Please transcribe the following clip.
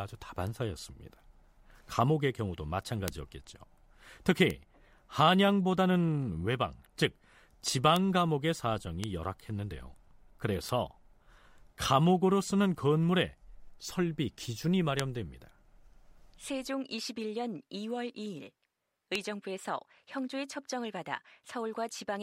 아주 다반사였습니다. 감옥의 경우도 마찬가지였겠죠. 특히 한양보다는 외방, 즉 지방 감옥의 사정이 열악했는데요. 그래서 감옥으로 쓰는 건물의 설비 기준이 마련됩니다. 세종 21년 2월 2일 의정부에서 형조의 첩정을 받아 서울과 지방의